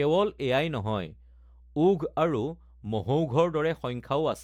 কেৱল এয়াই নহয়, ওঘ আৰু মহৌঘৰ দৰে সংখ্যাও